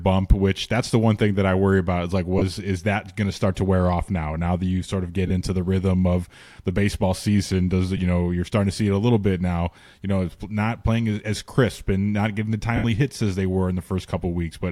bump, which that's the one thing that I worry about. Is like, was is that going to start to wear off now? Now that you sort of get into the rhythm of the baseball season, does you know you're starting to see it a little bit now? You know, it's not playing as, as crisp and not giving the timely hits as they were in the first couple weeks. But